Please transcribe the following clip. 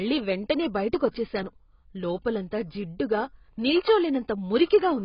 మళ్లీ వెంటనే బయటకు వచ్చేసాను, లోపలంతా జిడ్డుగా నిల్చోలేనంత మురికిగా